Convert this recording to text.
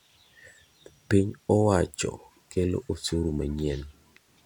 Piny owacho kelo osuru manyien,